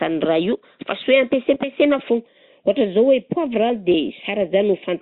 raha io fa sy hoe ampiasampiasaina foagna, ohatra zao hoe poavra dia sara zany ho fantan'ny